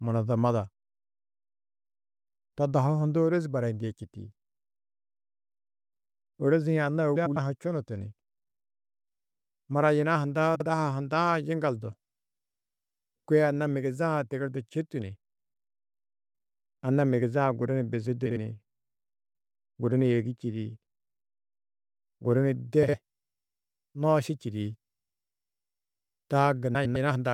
"Munozamada". To dahu hundu ôrozi barayindîe čîti. Ôrozi-ĩ anna ôwule-ã ha čunutu ni, mura yina hundã daha hundã yiŋgaldu kôe anna migiza-ã tigirdu čitu ni, anna migiza-ã guru ni bizi duyini guru ni êgi čîdi guru ni de nooši čîdi. Taa gunna yina hundã